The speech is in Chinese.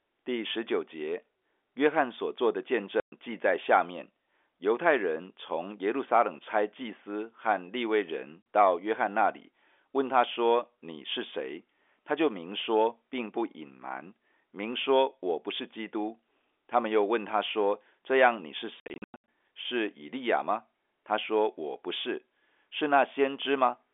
第十九节，约翰所做的见证记在下面：犹太人从耶路撒冷差祭司和利未人到约翰那里，问他说：“你是谁？”他就明说，并不隐瞒，明说：“我不是基督。”他们又问他说：“这样你是谁呢？是以利亚吗？”他说：“我不是。”是那先知吗？